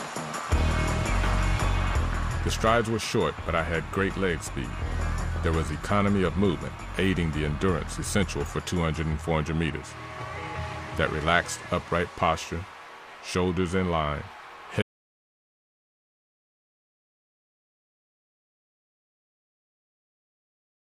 The strides were short, but I had great leg speed. There was economy of movement, aiding the endurance essential for 200 and 400 meters. That relaxed, upright posture, shoulders in line, head never